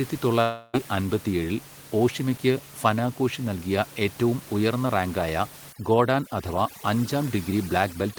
തൊള്ളായിരത്തി അമ്പത്തിയേഴിൽ ഓഷിമയ്ക്ക് ഫനാകോഷി നൽകിയ ഏറ്റവും ഉയർന്ന റാങ്ക് ആയ ഗോഡാൻ അഥവാ അഞ്ചാം ഡിഗ്രി ബ്ലാക്ക് ബെൽറ്റ് ലഭിച്ചു.